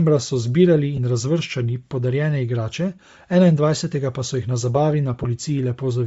so zbirali in razvrščali podarjene igrače, enaindvajsetega pa so jih na zabavi na policiji lepo